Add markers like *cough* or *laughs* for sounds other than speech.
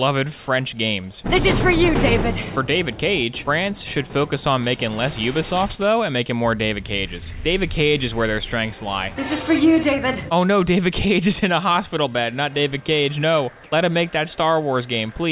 beloved French games. This is for you, David. For David Cage, France should focus on making less Ubisofts, though, and making more David Cage's. David Cage is where their strengths lie. This is for you, David. Oh no, *laughs* David Cage is in a hospital bed, not David Cage, no. Let him make that Star Wars game,